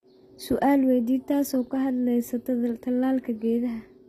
Sual weydix taaso kahadhkeyso talalka geedhaha.